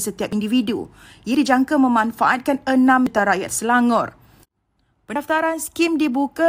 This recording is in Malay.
setiap individu. Ia dijangka memanfaatkan 6 juta rakyat Selangor. Pendaftaran skim dibuka